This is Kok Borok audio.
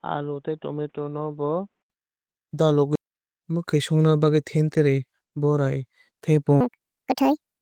alu tei tomato no bo dalogwui Mwkhwui songna bagwui thentwrwui borai thaiplok kwtwui